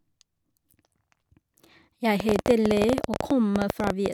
Jeg heter Le og kommer fra